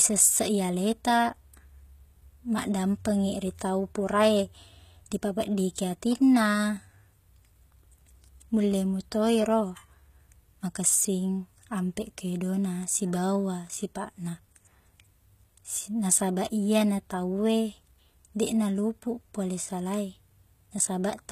disessei aletaq, maqdampengngi ri tau pura e ripapeddiki atinna, mulle mutoiro makesing ampeq kedona sibawa sipaqna. Nasabaq iyena tauwe, deqna lupuq pole sala e, nasabaq